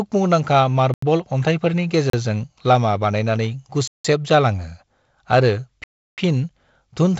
मुंदांखा मार्ब'ल अनथाइफोरनि गेजेरजों लामा बानायनानै गुसेब जालाङो आरो फिन